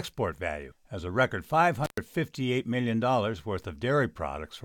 export value, as a record $558 million worth of dairy products from